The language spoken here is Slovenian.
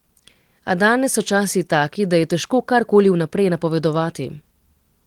A danes so časi taki, da je težko karkoli vnaprej napovedovati.